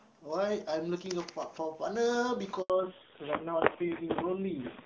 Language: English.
why I'm looking a for a partner because right now I feeling lonely